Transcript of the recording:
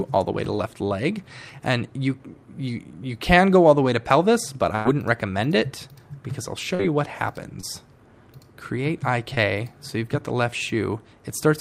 all the way to left leg, and you you you can go all the way to pelvis, but I wouldn't recommend it because I'll show you what happens. Create IK, so you've got the left shoe. It starts